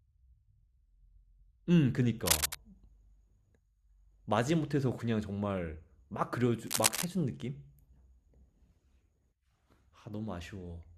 음, 그니까. 마지못해서 그냥 정말 막 그려주, 막 해준 느낌? 아, 너무 아쉬워.